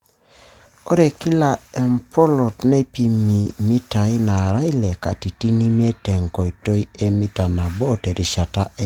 Ore kila emplot neipimi mitaai naara ile katitin imiet te nkoitoi e Mita nabo terishata